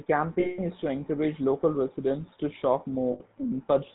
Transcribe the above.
campaign is to encourage local residents to shop more in Pudsey